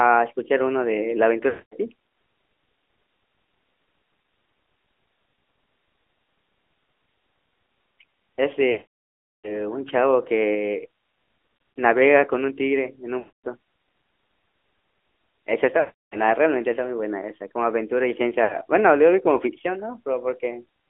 a escuchar uno de La aventura Pi? Es un chavo que navega con un tigre en un barco. Esa está buena, realmente está muy buena esa, como aventura y ciencia. Bueno, lo vi como ficción, ¿no? Pero porque